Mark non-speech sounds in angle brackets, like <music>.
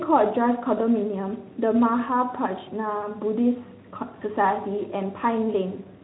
Draycott Drive Condominium The Mahaprajna Buddhist <unintelligible> Society and Pine Lane